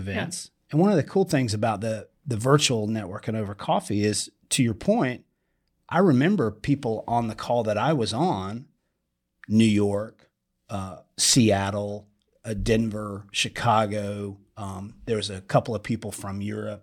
events. Yeah. And one of the cool things about the the virtual networking over coffee is, to your point, I remember people on the call that I was on, New York, uh, Seattle, uh, Denver, Chicago. Um, there was a couple of people from Europe,